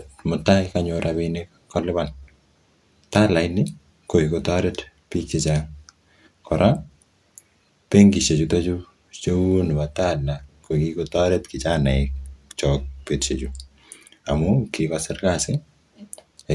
mutai kanyor rabinik, kolipan. TALA inii, ko kikotoret biik chechang. Kora, benkishek chutochu cheu chebo TALA ko kikotoret kijanaek chok betushek chuu. Amu kikosir kasi